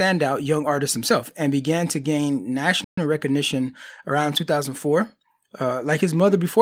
standout young artist himself and began to gain national recognition around 2004. Uh, like his mother before